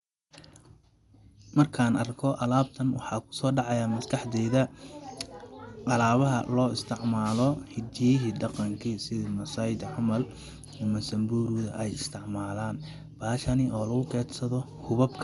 Markaan arko alaabtan waxaa kusoo dhacayaa maskaxdeyda; alaabaha loo isticmaalo hidihiyi dhaqankii sidi massai di camal ama samburu da ay isticmalaan ,bahashani oo lagu keydsado hubabka